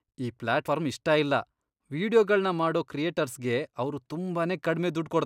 ಈ ಪ್ಲಾಟ್ಫಾರ್ಮ್ ಇಷ್ಟ ಇಲ್ಲ. ವೀಡಿಯೊಗಳ್ನ ಮಾಡೋ ಕ್ರಿಯೇಟರ್ಸ್ಗೆ ಅವ್ರು ತುಂಬಾನೇ ಕಡ್ಮೆ ದುಡ್ಡ್